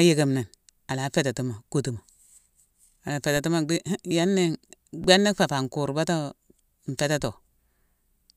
yickime ni, ala fététimo kutuma. Ala fététimo dhi hum yenné bhéna féfan kur, batoo nfététo.